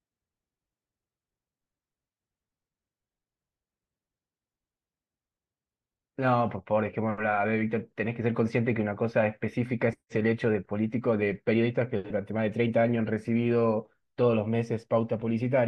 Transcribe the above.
No, por favor, dejémoslo A ver, Víctor, tenés que ser consciente que una cosa específica es el hecho de políticos, de periodistas que durante más de 30 años han recibido todos los meses pauta publicitaria